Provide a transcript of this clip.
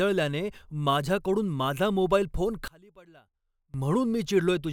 आदळल्याने माझ्याकडून माझा mobile phone खाली पडला, म्हणून मी चिडलोय